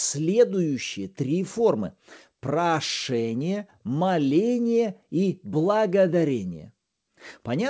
следующие три формы прошение, моление и благодарение. Понятно,